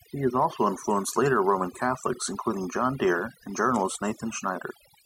He has also influenced later Roman Catholics, including John Dear and journalist Nathan Schneider.